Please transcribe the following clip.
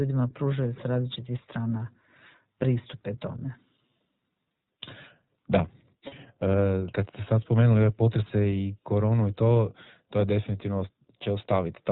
ljudima pružaju s različitih strana pristupe tome. Da. E, kad ste sad spomenuli ove potrese i koronu i to, to je definitivno će ostaviti